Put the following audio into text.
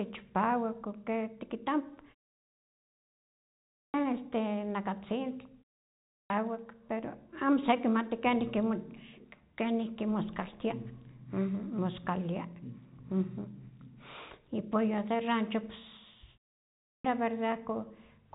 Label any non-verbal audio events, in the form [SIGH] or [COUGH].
chipawak, o ke tikita tikitah nakatzintl chipawak pero amo sekimati kenihki mo- kenihki moskaltia, [HESITATION] moskalia. Y pollo de rancho ps mera verdad